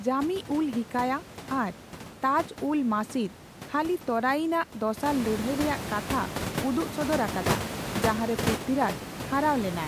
ᱡᱟᱢᱤᱼᱩᱞᱼᱦᱤᱠᱟᱭᱟ ᱟᱨ ᱛᱟᱡᱼᱩᱞᱼᱢᱟᱥᱤᱨ ᱠᱷᱟᱹᱞᱤ ᱛᱚᱨᱟᱭᱤᱱ ᱟᱜ ᱫᱚᱥᱟᱨ ᱞᱟᱹᱲᱦᱟᱹᱭ ᱨᱮᱭᱟᱜ ᱠᱟᱛᱷᱟ ᱩᱫᱩᱜᱥᱚᱫᱚᱨ ᱟᱠᱟᱫᱟ, ᱡᱟᱦᱟᱸᱨᱮ ᱯᱤᱛᱷᱤᱨᱟᱡᱽ ᱦᱟᱨᱟᱣ ᱞᱮᱱᱟᱭ